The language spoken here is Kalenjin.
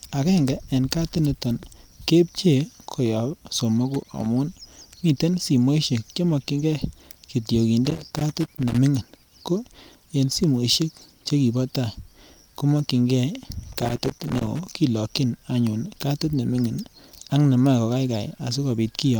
Agenge eng kadiniton keepche koyob somoku amun miten simoisiek che mokyinge kityok kinde kadit ne mingin. Ko en simoisiek che kibo tai komakyinge kadit neo kilakyin anyun kadit ne mingin ak nemoe kokaikai asigopit